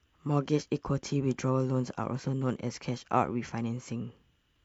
mortgage equity withdrawal loans are also known as cash out refinancing